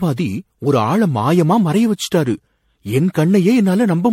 மந்திரவாதி ஒரு ஆள மாயமா மறைய வச்சுட்டாரு, என் கண்ணையே என்னால நம்ப